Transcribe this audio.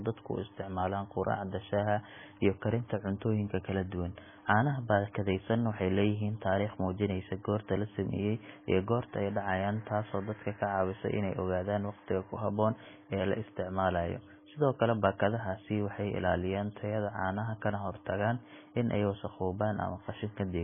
dadku u isticmaalaan quraacda, shaaha iyo karinta cuntooyin kala duwan. Caanaha baakadaysan waxay leeyihiin taariikh muujinaysa goorta la sameeyay iyo goorta ay dhacayaan taasoo dadka ka caawisa inay ogaadaan waqtiga ku habboon ee la isticmaalayo. Sidoo kale baakadahaasi waxay ilaaliyaan tayada caanaha kana hortagaan in ay wasakhoobaan ama qashinka